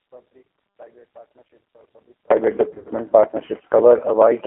public-private development partnerships cover a wide